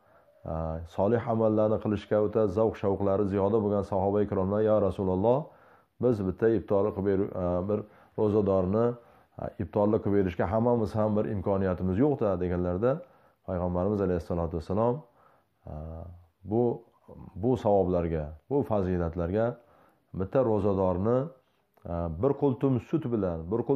solih amallarni qilishga o'ta zavq shavqlari ziyoda bo'lgan sahoba ikromlar yo rasululloh biz bitta ibtoli qilib e, bir ro'zadorni e, ibtolli qilib berishga hammamiz ham bir imkoniyatimiz yo'qda deganlarda payg'ambarimiz alayhissalotu vassalom e, bu bu savoblarga bu fazilatlarga bitta ro'zadorni bir qultum sut bilan bir